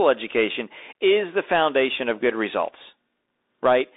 education, is the foundation of good results, right?